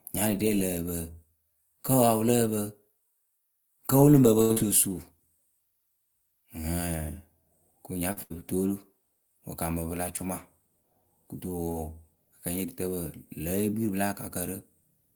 nyarɨpiɖɛ lǝh pǝ, kǝ́ ya wǝ lǝ́ǝ pǝ? Kǝ́ wǝ lǝŋ pǝ pǝ sooso? Kɨ pɨ nya fɛɛ pɨ toolu. wǝ kaamɨ pɨla cʊma. Kɨto wɔɔ, kɨŋyɩrɩtǝpǝ ŋlǝ le kpii rǝ pɨla akaakǝ rǝ.